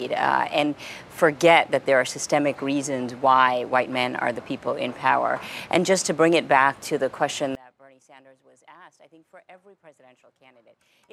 Uh, and forget that there are systemic reasons why white men are the people in power. And just to bring it back to the question that Bernie Sanders was asked, I think for every presidential candidate,